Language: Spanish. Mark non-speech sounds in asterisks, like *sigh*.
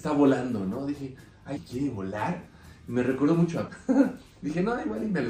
está volando, ¿no? Dije, ¿hay que quiere volar? me recuerdo mucho a *laughs* Dije, no, igual y me